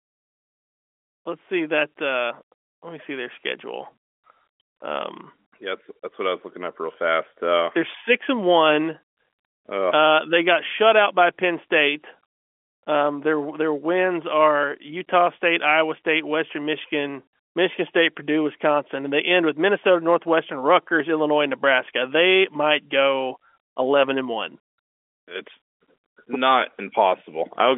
Let's see that. Uh, let me see their schedule. Um, yeah, that's, that's what I was looking up real fast. Uh, they're six and one. Uh, uh, they got shut out by Penn State. Um, their their wins are Utah State, Iowa State, Western Michigan, Michigan State, Purdue, Wisconsin, and they end with Minnesota, Northwestern, Rutgers, Illinois, Nebraska. They might go eleven and one. It's it's not impossible. I'll